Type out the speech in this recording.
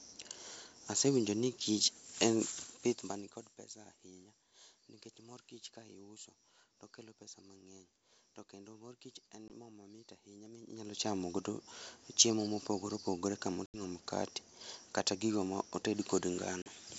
Asewinjo ni kich en pith manikod pesa ahinya nikech mor kich ka iuso tokelo pesa mangeny tokendo mor kich en moo mamit ahinya minyalo chamo godo chiemo mopogore opogore kamotingo mikati kata gigo moted kod ngano